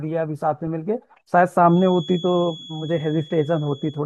दिया अभी साथ में मिलके शायद सामने होती तो मुझे हेजिटेशन होती थोड़ी